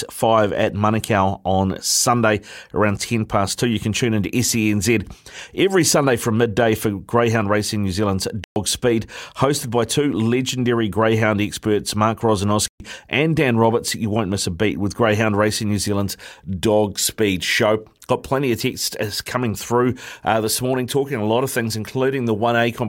five at Manukau on Sunday around 10 past two. You can tune into SENZ every Sunday from midday for Greyhound Racing New Zealand's Dog Speed, hosted by two legendary Greyhound experts, Mark Rosanowski and Dan Roberts. You won't miss a beat with Greyhound Racing New Zealand's Dog Speed show. Got plenty of texts coming through uh, this morning, talking a lot of things, including the 1A